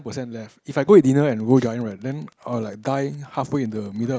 percent left if I go and dinner and go giant then I will like dying half way in the middle